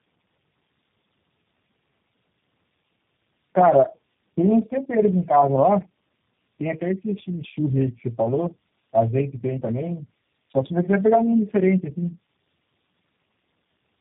Cara, tem uns temperos em casa lá. Tem até esse chimichurri aí que você falou. Azeite tem também. Só se você quiser pegar algum diferente, assim.